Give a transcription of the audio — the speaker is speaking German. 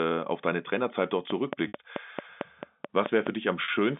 äh, auf deine Trainerzeit dort zurückblickst. Was wäre für dich am schönsten,